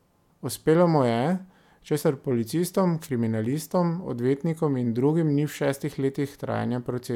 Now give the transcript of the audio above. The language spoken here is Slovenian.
Uspelo mu je, česar policistom, kriminalistom, odvetnikom in drugim ni v šestih letih trajanja